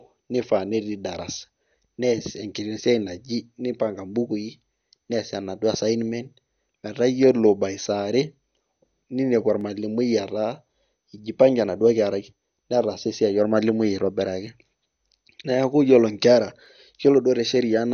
netii darasa, nees enkiti siai naji, nipanga mbukui, nees enaduoo assignment metaa iyiolo, by saa are ninepu olmalimui etaa ijipange enaduoo kerai metaasa esiai olmalimui aitobiraki neeku iyiolo nkera kejo te Sheria,